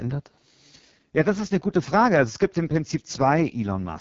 verändert? Ja, das ist eine gute Frage. Also es gibt im Prinzip zwei Elon Musk.